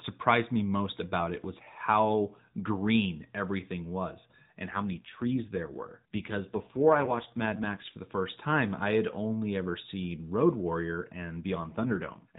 surprised me most about it was how green everything was and how many trees there were. Because before I watched Mad Max for the first time, I had only ever seen Road Warrior and Beyond Thunderdome.